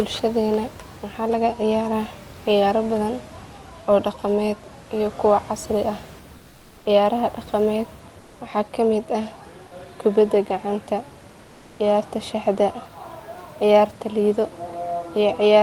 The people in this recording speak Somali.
Bulshadeena waxaa laga ciyaaraa ciyaaro badan oo dhaqameed iyo kuwo casri ah ciyaaraha dhaqameed waxaa ka mid ah kubbadda gacanta ciyaarta shaxda ciyaarta lido iyo ciyaarta